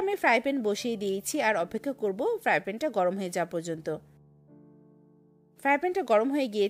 আমি fry pan বসিয়ে দিয়েছি আর অপেক্ষা করব ফ্রাই প্যানটা গরম হয়ে যাওয়া পর্যন্ত ফ্রাই প্যানটা গরম হয়ে গিয়েছে